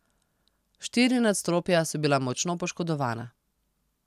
Štiri nadstropja so bila močno poškodovana.